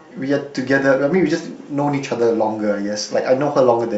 we are together I mean we just known each other longer I guess like I know her longer than